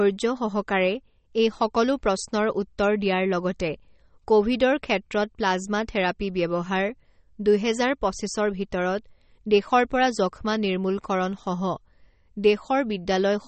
ধৈৰ্যসহকাৰে এই সকলো প্ৰশ্নৰ উত্তৰ দিয়াৰ লগতে কভিডৰ ক্ষেত্ৰত প্লাজমা থেৰাপি ব্যবহাৰ, দুহেজাৰ পঁচিছৰ ভিতৰত দেশৰ পৰা যক্ষ্মা নিৰ্মূলকৰণ সহ দেশৰ বিদ্যালয়সমূহ